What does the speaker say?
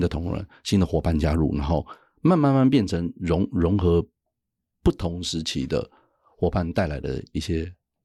的同仁、新的伙伴加入，然后慢慢慢变成融融合不同时期的伙伴带来的一些